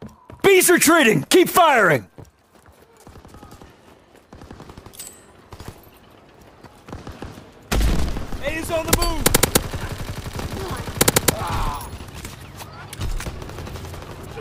B's retreating. Keep firing.